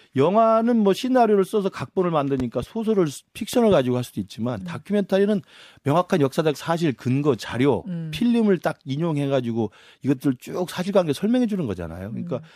영화는 뭐 시나리오를 써서 각본을 만드니까 소설을 픽션을 가지고 할 수도 있지만 음. 다큐멘터리는 명확한 역사적 사실 근거 자료 음. 필름을 딱 인용해 가지고 이것들 쭉 사실관계 설명해 주는 거잖아요 그러니까 음.